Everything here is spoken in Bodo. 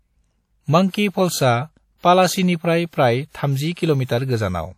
मंकी फल्सआ पलाचीनिफ्राय प्राय 30 किमी गोजानाव।